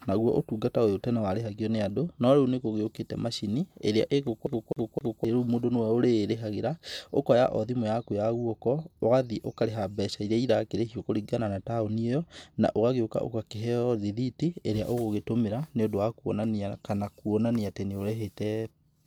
Naguo ũtungata ũyũ tene warĩhagio nĩ andũ no rĩu nĩ gũgĩokĩte macini ĩrĩa ĩgũkorwo rĩu mũndũ nĩwe ũrĩrĩhagĩra ũkoya o thimũ yaku ya guoko ũgathiĩ ũkarĩha mbeca iria irakĩrĩhĩo kũringana na taoni ĩyo, na ũgagĩoka ũgakĩheyo rĩthiti ĩria ũgũgĩtũmĩra nĩ ũndũ wa kuonania kana nĩ ũrĩhĩte